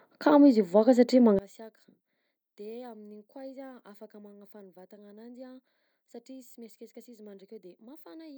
kamo izy hivoaka satria mangasiaka, de amin'igny koa izy a afaka magnafana vatana ananjy a satria izy sy mihesikesika si izy mandry akeo de mafana